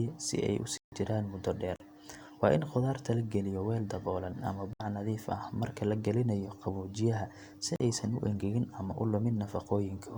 si ay u sii jiraan muddo dheer. Waa in khudaarta la geliyo weel daboolan ama bac nadiif ah marka la gelinayo qaboojiyaha si aysan u engegin ama u lumin nafaqooyinkooda